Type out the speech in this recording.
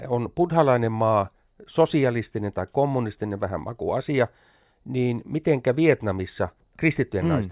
on buddhalainen maa, sosialistinen tai kommunistinen vähän makuasia, niin mitenkä Vietnamissa kristittyjen mm. naisten